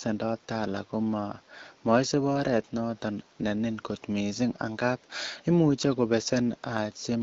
komaisub oret ne nin missing angap imuche kobesen